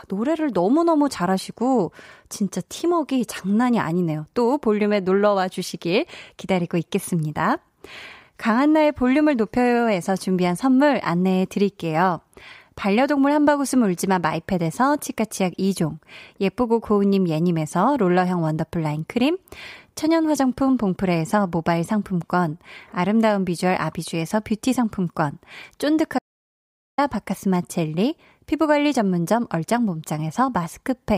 노래를 너무너무 잘하시고, 진짜 팀웍이 장난이 아니네요. 또 볼륨에 놀러와 주시길 기다리고 있겠습니다. 강한나의 볼륨을 높여요에서 준비한 선물 안내해 드릴게요. 반려동물 한바구스 울지마 마이패드에서 치카치약 2종, 예쁘고 고운님 예님에서 롤러형 원더풀 라인 크림, 천연 화장품 봉프레에서 모바일 상품권, 아름다운 비주얼 아비주에서 뷰티 상품권, 쫀득하게 풀자 바카스마 첼리, 피부관리 전문점 얼짱몸짱에서 마스크팩,